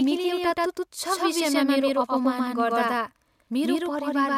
छिमेकीले एउटा तुच्छ विषयमा मेरो अपमान गर्दा मेरो परिवार